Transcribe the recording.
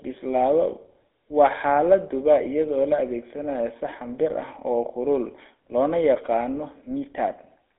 balabo, wa xalad dabici ah iyado laadegsanayo sahan biir ah oo kulul lonayagano